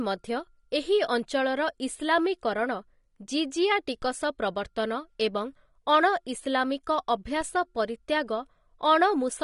ମଧ୍ୟ, ଏହି ଅଞ୍ଚଳର ଇସଲାମୀକରଣ, ଜିଜିଆ ଟିକସ ପ୍ରବର୍ତ୍ତନ ଏବଂ ଅଣ ଇସଲାମିକ ଅଭ୍ୟାସପରିତ୍ୟାଗ ଅଣ